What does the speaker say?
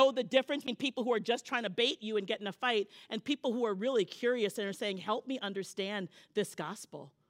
the difference between people who are just trying to bait you and get in a fight, and people who are really curious and are saying, Help me understand this gospel.